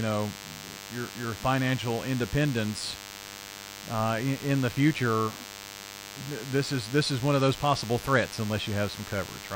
know, your your financial independence uh, in, in, the future. This is this is one of those possible threats unless you have some coverage,